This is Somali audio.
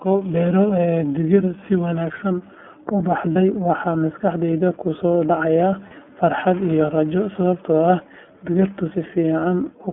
beero digir si wanaagsan u baxday waxa maskaxdayda ku soo dhacaya farxad iyo rajo sababtoo ah digirta si fiican u